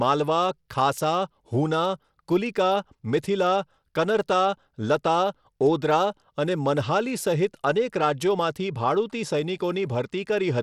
માલવા, ખાસા, હુના, કુલિકા, મિથિલા, કનરતા, લતા, ઓદ્રા અને મનહાલી સહિત અનેક રાજ્યોમાંથી ભાડૂતી સૈનિકોની ભરતી કરી